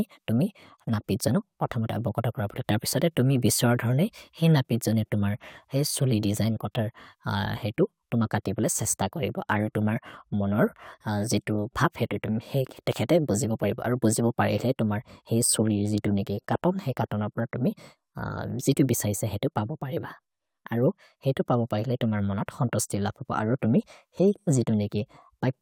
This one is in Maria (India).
तुमि नपित् जनो पथमते अभगतो करबो लगिब। तपिसते तुमि विसुअर् धर्ने हे नपित् जने तुमर् हे सुलि दिजैन् कतर् हेतु तुमकतिब ले सेस्त करिब। अरो तुमर् मोनर् जितु भप् हेतु तुमि हे तेकेते बोजिब परिब। अरो बोजिब परिब हे तुमर् हे सुलि जितु नेके कतोन् हे कतोन् अप्र तुमि जितु विसैसे हेतु पबो परिब। अरो हेतु पबो परिब हे तुमर् मोनत् होन्तोस्तेल पबो। अरो तुमि हे जितु नेके पैपो